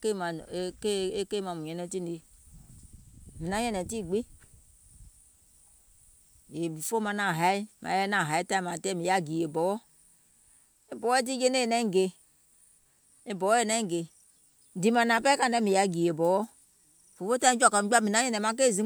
keì maŋ è nyɛnɛŋ tiŋ nii, mìŋ naŋ nyɛ̀nɛ̀ŋ tii gbiŋ, yèè before maŋ yɛi naȧŋ haì mìŋ yaȧ gèèyè bɔwɔ, e bɔwɔɛ̀ tiŋ jeiŋ ne è naiŋ gè, e bɔwɔɛ̀ è naiŋ gè, dììmȧȧnȧaŋ kȧìŋ nɛ mìŋ yaȧ gèèyè bɔwɔ, fòfoo tàìŋ jɔ̀ȧkȧìŋ jɔa mìŋ nȧŋ nyɛ̀nɛ̀ŋ maŋ keì